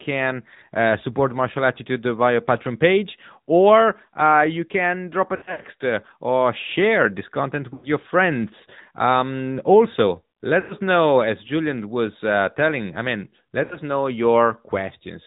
can uh, support Martial Attitude via Patreon page, or uh, you can drop a text uh, or share this content your friends. Um, also, let us know, as Julian was uh, telling, I mean, let us know your questions